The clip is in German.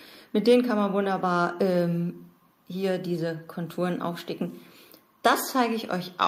Mit denen kann man wunderbar ähm, hier diese Konturen aufsticken. Das zeige ich euch